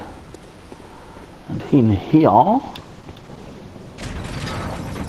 And in here...